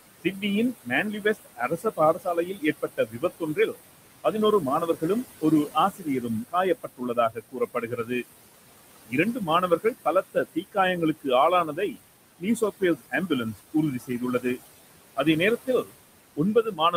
சிட்னியின் Manly West அரச பாடசாலையில் ஏற்பட்ட விபத்தொன்றில் பதினோரு மாணவர்களும் ஒரு ஆசிரியரும் காயப்பட்டுள்ளதாக கூறப்படுகிறது இரண்டு மாணவர்கள் பலத்த தீக்காயங்களுக்கு ஆளானதை நியூ சவுத்வேல்ஸ் ஆம்புலன்ஸ் உறுதி செய்துள்ளது அதே நேரத்தில் ஒன்பது மாணவர்களும்